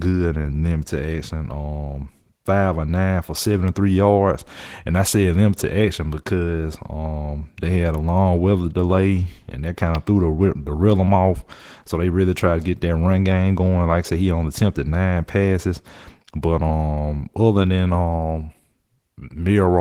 good in limited action. Um, five or nine for seven or three yards. And I said limited action because um, they had a long weather delay and that kind of threw the, the rhythm off. So they really tried to get that run game going. Like I said, he only attempted nine passes. But um, other than um, Milroe